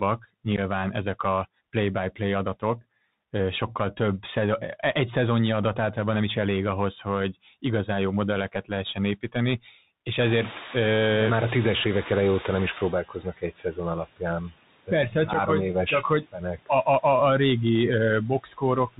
nyilván ezek a play-by-play adatok, sokkal több, szezon, e, egy szezonnyi adat általában nem is elég ahhoz, hogy igazán jó modelleket lehessen építeni, és ezért... De már a tízes évek eleje óta nem is próbálkoznak egy szezon alapján. De Persze, csak hogy, éves csak hogy a, a, a régi boxkórok